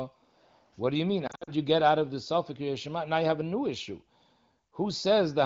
what do you mean? How did you get out of the Safik Yeshema? Now you have a new issue. Who says the